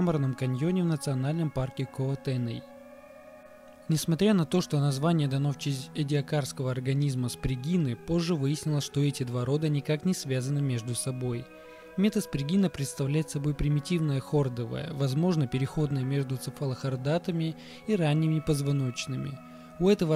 мраморном каньоне в национальном парке Коотеней. Несмотря на то, что название дано в честь эдиакарского организма спригины, позже выяснилось, что эти два рода никак не связаны между собой – Метаспригина представляет собой примитивное хордовое, возможно переходное между цефалохордатами и ранними позвоночными. У этого